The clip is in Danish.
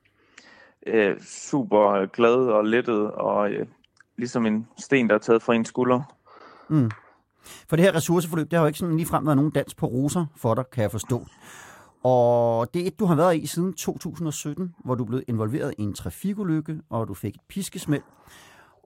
Øh, super glad og lettet, og øh, ligesom en sten, der er taget fra en skulder. Mm. For det her ressourceforløb, det har jo ikke sådan ligefrem været nogen dans på roser for dig, kan jeg forstå. Og det er et, du har været i siden 2017, hvor du blev involveret i en trafikulykke, og du fik et piskesmæld.